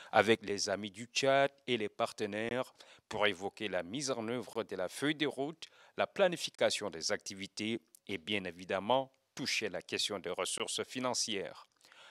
avec les amis du Tchad et les partenaires pour évoquer la mise en œuvre de la feuille de route, la planification des activités et bien évidemment toucher la question des ressources financières.